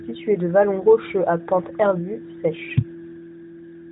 constitué de vallons rocheux à pentes herbues sèches.